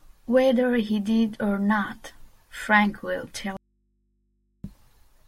Whether he did or not, Frank will tell